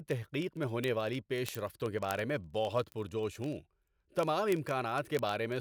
تحقیق میں ہونے والی پیش رفتوں کے بارے میں بہت پرجوش ہوں! تمام امکانات کے بارے میں